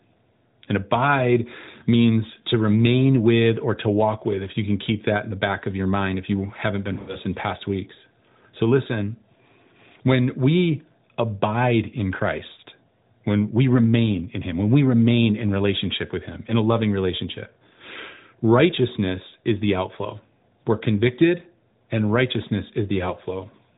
And abide means to remain with or to walk with, if you can keep that in the back of your mind, if you haven't been with us in past weeks. So listen, when we abide in Christ, when we remain in Him, when we remain in relationship with Him, in a loving relationship, righteousness is the outflow. We're convicted, and righteousness is the outflow.